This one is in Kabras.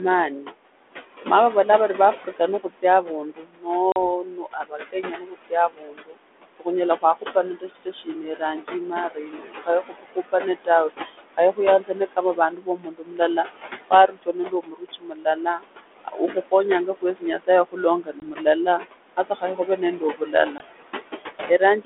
amani ovani onaa vavolaa vovi vaafrika mikhutsya havandu noo ovakenya nikhutsya havandu si khunyela khwa khupona ta shichira shina neee ranji imara yino si kheye khuponi tawe khaye khuyenzane kama uanduivo mundu mulala khowarachwa nende muruchi mulala ikhukhonyanga fwesi ni mulala ntasaye wakhulonga fwesi ni mulala hasa khaye khuve nende vulala. Eranji